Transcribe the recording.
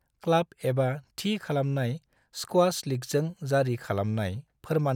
club एबा थि खालामनाय स्क्वास लिगजों जारि खालामनाय फोरमान